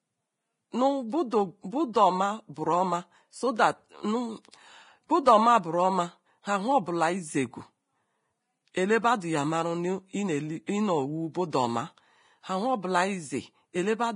nu badu oma buroma nu ha hubala ezegu elebadu yamuru nu nyeowu budu oma hana oba la elebedu